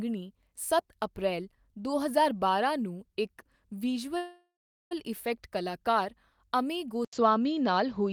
ਮੰਗਣੀ ਸੱਤ ਅਪ੍ਰੈਲ ਦੋ ਹਜ਼ਾਰ ਬਾਰਾਂ ਨੂੰ ਇੱਕ ਵਿਜ਼ੂਅਲ ਇਫੈਕਟ ਕਲਾਕਾਰ ਅਮੈ ਗੋਸਾਵੀ ਨਾਲ ਹੋਈ ਸੀ।